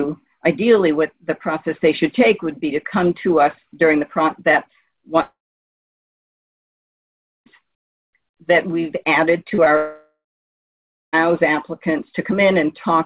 ideally what the process they should take would be to come to us during the pro- that what, that we've added to our allows applicants to come in and talk